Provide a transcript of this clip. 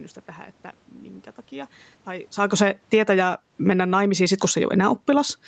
tähän, että minkä takia. Tai saako se tietäjä mennä naimisiin sitten, kun se ei ole enää oppilas?